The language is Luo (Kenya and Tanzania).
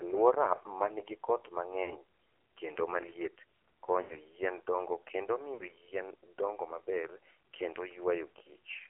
Aluora ma nigi koth mang'eny kendo ma liet, konyo yien dongo kendo miyo yien dongo maber kendo yuayo kich.